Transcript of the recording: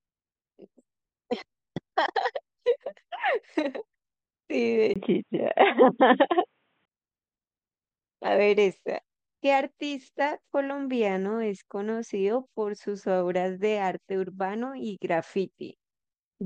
Sí, de chicha. A ver esta. ¿Qué artista colombiano es conocido por sus obras de arte urbano y graffiti?